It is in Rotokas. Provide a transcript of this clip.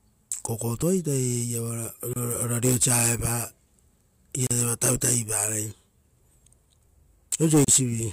Kokotua ita eira iva ora reasa, iraiva tavitavi parai oiso eisivi.